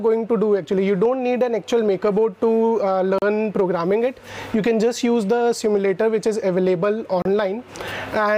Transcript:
going to do actually. You don't need an actual maker board to uh, learn programming it. You can just use the simulator which is available online